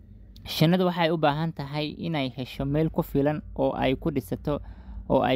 Shinnidu waxay u baahan tahay inay hesho meel ku filan oo ay ku dhisato oo ay